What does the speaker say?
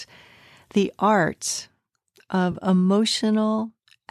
the art of emotional